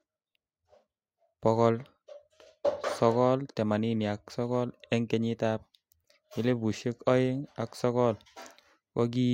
kenyit ab 2009 kokiit